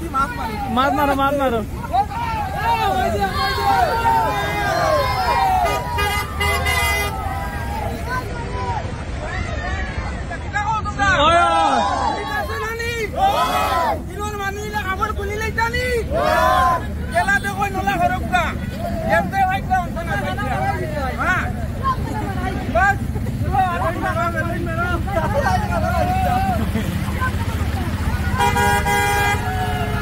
মাছ মারো মাছ মারো মাছ মারো হ্যাঁ,